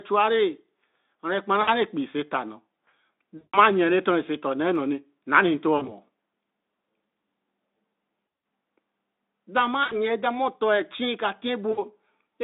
kpara re epeii so tta nu, dama yen re ton re se tta onne nonni na rent to ho mo, dama yen dat ma otor chiyi ka ti ebo, wen